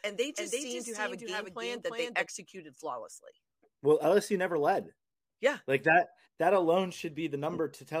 And they just seem to have a game plan that they executed flawlessly. Well, LSU never led. Yeah. Like that that alone should be the number to tell